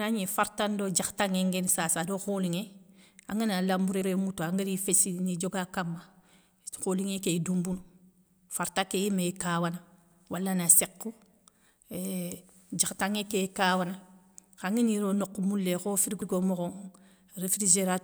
gni farta ndo diakhtanŋé nguéni sasa ado kholinŋé angana lambouré ŋwoutou angari féssi ni dioga kama kholinŋé kéy doumbounou farta ké yiméy kawana wala sékhou euukhh diakhtanŋé kéy kawana kha angani ri nokhou moulé kho frigo mokho ŋa réfrigérateur